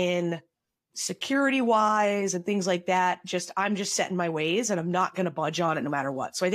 in security wise and things like that, just I'm just set in my ways and I'm not going to budge on it no matter what. So I